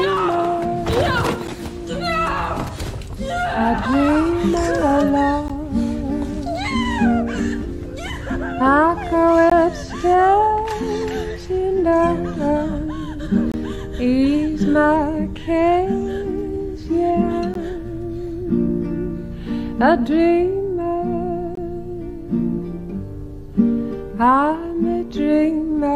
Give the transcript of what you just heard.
I dream alone. I go upstairs and down. Ease my case, yeah. A dreamer. I'm a dreamer.